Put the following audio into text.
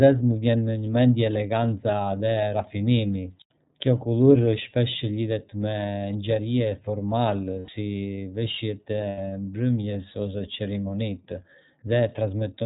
zezë, më vjen në mendje eleganca dhe rafinimi. Kjo ngjyrë shpesh lidhet me ngjarje formale, si veshjet e mbrëmjes ose ceremonitë, dhe transmeton